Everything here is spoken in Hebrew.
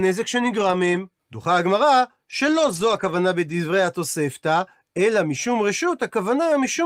נזק שנגרם מהם. דוחה הגמרא שלא זו הכוונה בדברי התוספתא, אלא משום רשות, הכוונה משום